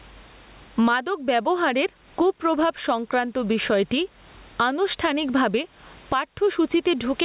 মাদক ব্যবহারের কূপ্রভাব সংক্রান্ত বিষয়টি, আনুষ্ঠানিকভাবে, পাঠ্যসূচচিতে ঢুকে